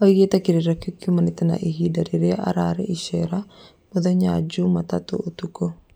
Oĩgĩte gĩkĩro kĩu kĩumanĩte na hĩndĩ ĩrĩa arĩ icera mũthenya juma tatũ ũtukũ